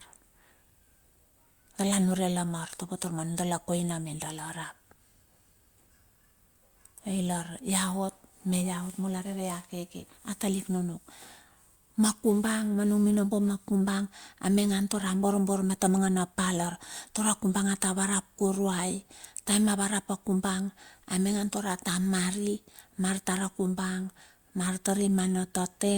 Dala nure la ma artovo tar manu dala ni koina me dala rap. I lar ia ot, me ia ot mula rere ia keke a talik nunuk. Ma kumbang ma nung minobo ma kubang. A maingan tar a borbor me ta mangana pal lar, tar a kubang a ta varap kuruai. Taem a varap a kubang, a maingan tar a mari. Martar a kubang. Mar tari mana ta teng.